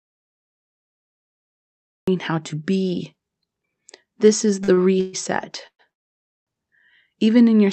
learning how to be. This is the reset. Even in your